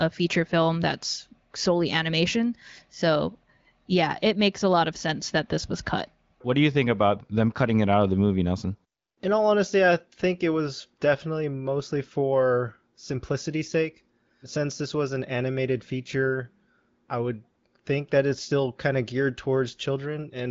a feature film that's solely animation. So yeah, it makes a lot of sense that this was cut. What do you think about them cutting it out of the movie, Nelson? In all honesty, I think it was definitely mostly for simplicity's sake. Since this was an animated feature, I would think that it's still kind of geared towards children and